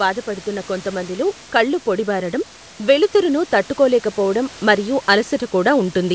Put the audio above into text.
బాధపడుతున్న కొంతమందిలో కళ్ళు పొడిబారడం, వెలుతురును తట్టుకోలేకపోవడం మరియు అలసట కూడా ఉంటుంది.